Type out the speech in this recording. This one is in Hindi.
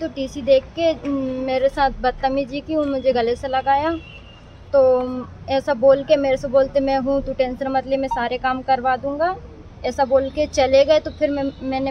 तो टीसी देख के मेरे साथ बदतमीजी की मुझे गले से लगाया तो ऐसा बोल के मेरे से बोलते मैं हूँ तू टेंशन मत ले मैं सारे काम करवा दूँगा ऐसा बोल के चले गए तो फिर मैं मैंने